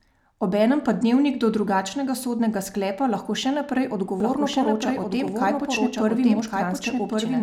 Obenem pa Dnevnik do drugačnega sodnega sklepa lahko še naprej odgovorno poroča o tem, kaj počne prvi mož kranjske občine.